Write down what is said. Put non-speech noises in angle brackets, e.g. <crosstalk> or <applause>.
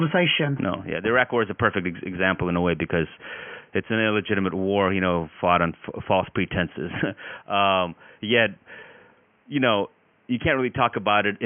conversation. No, yeah, the Iraq War is a perfect ex- example in a way because it's an illegitimate war, you know, fought on f- false pretenses. <laughs> um, yet, you know, you can't really talk about it